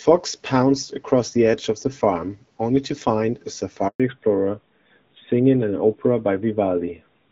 fox pounced across the edge of the farm, only to find a safari explorer singing an opera by Vivaldi.